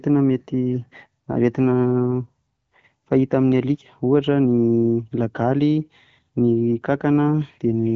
mety aretina fahita amin'ny alika ohatra ny lagaly, ny kankana, dia ny